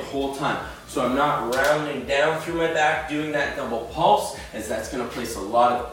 whole time. So I'm not rounding down through my back, doing that double pulse, as that's gonna place a lot of